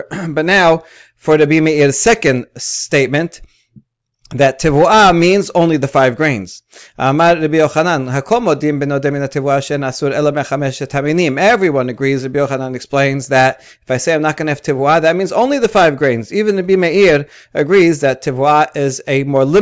but now for the be meir's second statement that tivua means only the five grains. Everyone agrees, Rabbi Yochanan explains that if I say I'm not going to have tivua, that means only the five grains. Even Rabbi Meir agrees that tivua is a more